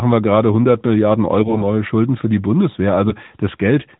wir gerade 100 Milliarden Euro neue Schulden für die Bundeswehr. Also das Geld